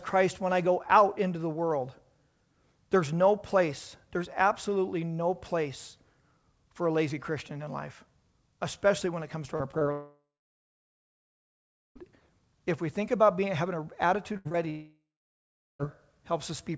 Christ when I go out into the world. There's no place, there's absolutely no place for a lazy Christian in life, especially when it comes to our prayer if we think about being, having an attitude of readiness, prayer helps us be